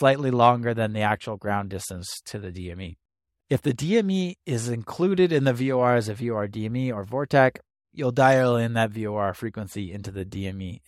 slightly longer than the actual ground distance to the DME. If the DME is included in the VOR as a VOR DME or VORTAC, you'll dial in that VOR frequency into the DME